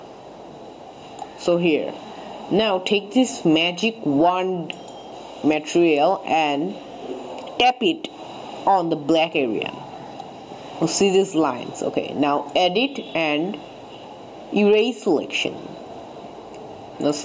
so here now take this magic wand material and tap it on the black area you see these lines okay now edit and erase selection now